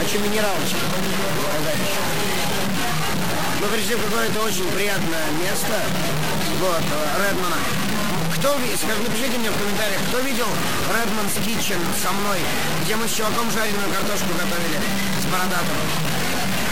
Хочу минералочки заказать еще. Мы пришли в какое-то очень приятное место. Вот, э, Редмана. Кто, скажи, напишите мне в комментариях, кто видел Redman's Kitchen со мной, где мы с чуваком жареную картошку готовили с бородатым?